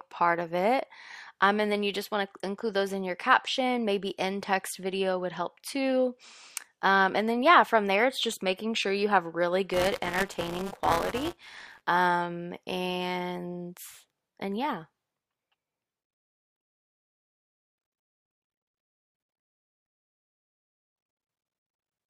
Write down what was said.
part of it. Um, and then you just want to include those in your caption. Maybe in text video would help too. Um, and then, yeah, from there, it's just making sure you have really good, entertaining quality. Um, and, and yeah.